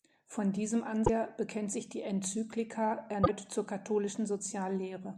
Von diesem Ansatz her bekennt sich die Enzyklika erneut zur katholischen Soziallehre.